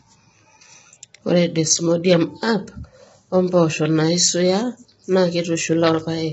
ore desmodium app. o mpoosho naaisuya naa keitushula orpaek